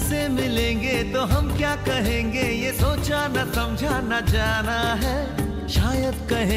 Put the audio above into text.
से मिलेंगे तो हम क्या कहेंगे ये सोचा न समझा न जाना है शायद कहे